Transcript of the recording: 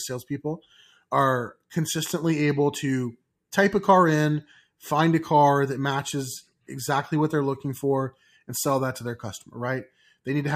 salespeople are consistently able to type a car in, find a car that matches exactly what they're looking for, and sell that to their customer, right? They need to